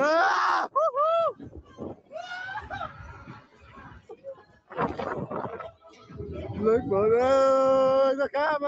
Ah! leuk man. Hey, daar gaan